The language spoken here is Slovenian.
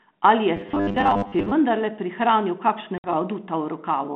Ali je s soigralci vendarle prihranil kakšnega aduta v rokavu?